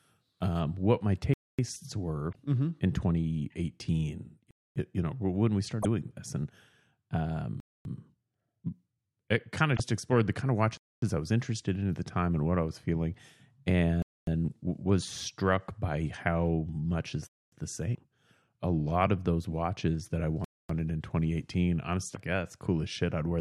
um, what my tastes were mm-hmm. in 2018. You know, when we started doing this, and um, it kind just explored the kind of watches I was interested in at the time and what I was feeling, and w- was struck by how much is the same. A lot of those watches that I wanted in 2018, I'm still like, yeah, it's cool as shit. I'd wear that today. Uh, haven't gotten all